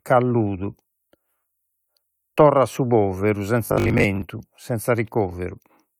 ludu, torrat su poveru senz'alimentu, senza ricoveru.